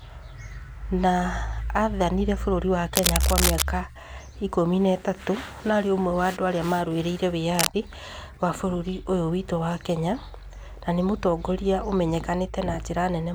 na athanĩre bũrũri wa Kenya kwa mĩaka ikũmi na ĩtatũ na ari ũmwe wa andũ arĩa ma rũĩrire wĩyathĩ wa bũrũri ũyũ wĩtũ wa Kenya na nĩ mũtongorĩa ũmenyekanĩte na njĩra nene